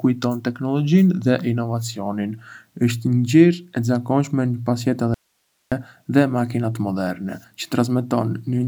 kujton teknologjinë dhe inovacionin. Është një ngjyrë e zakonshme në pajisjet dhe makinat moderne, çë transmeton një